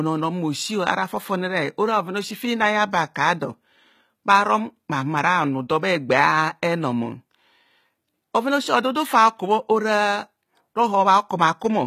onor nor mmosi ara fofonere ora bhoven a'osi fi nai abe akahodor ahara bha humo bhanu dor bha egbá henum bhoven a'osi bhodudu far bho kubho ora rohob a'kuma kum